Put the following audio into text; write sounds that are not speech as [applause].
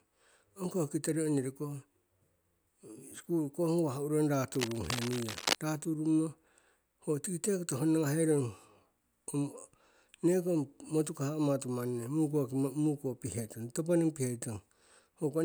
Ong koh kitori ongyori koh [hesitation] sikulu koh ngawah ururong raturungrung he nuiyong, raturungrung yo, ho tikite koto honna gaherong [hesitation] ong nekong motu kah amatu manni mukoki <> muko pihetong toponing pihetong. Hoko